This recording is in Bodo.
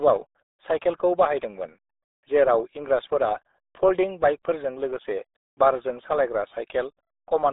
आरोबाव सायखेलखौ बाहायदोंमोन, जेराव इंराजफोरा फल्दिं बाइकफोरजों लोगोसे बारजों सालायग्रा सायखेल-कमान्द'खौ